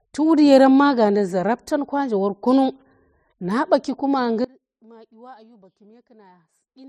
in wut yeren magaandan za raptankwa nje wor kunung na baki ku ma ngut